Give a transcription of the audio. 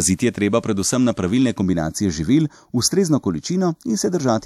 Paziti je treba predvsem na pravilne kombinacije živil, ustrezno količino in se držati